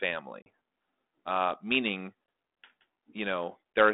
family. Uh, meaning, you know, there are